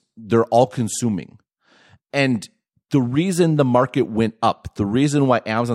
they're all consuming. And the reason the market went up, the reason why Amazon